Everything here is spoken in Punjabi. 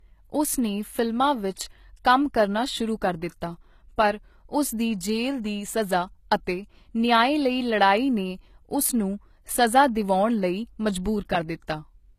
ਉਸ ਨੇ ਫ਼ਿਲਮਾਂ ਵਿੱਚ ਕੰਮ ਕਰਨਾ ਸ਼ੁਰੂ ਕਰ ਦਿੱਤਾ, ਪਰ ਉਸ ਦੀ ਜੇਲ੍ਹ ਦੀ ਸਜ਼ਾ ਅਤੇ ਨਿਆਂ ਲਈ ਲੜਾਈ ਨੇ ਉਸ ਨੂੰ ਸਜ਼ਾ ਦਿਵਾਉਣ ਲਈ ਮਜਬੂਰ ਕਰ ਦਿੱਤਾ।